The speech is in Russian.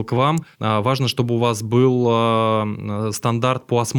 к вам, а, важно, чтобы у вас был а, а, стандарт по